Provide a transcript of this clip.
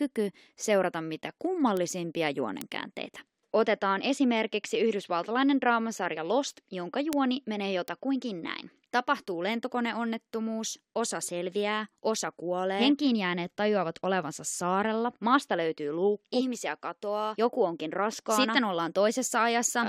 kyky seurata mitä kummallisimpia juonenkäänteitä. Otetaan esimerkiksi yhdysvaltalainen draamasarja Lost, jonka juoni menee jotakuinkin näin. Tapahtuu lentokoneonnettomuus, osa selviää, osa kuolee. Henkiin jääneet tajuavat olevansa saarella. Maasta löytyy luukku. Ihmisiä katoaa. Joku onkin raskaana. Sitten ollaan toisessa ajassa öö,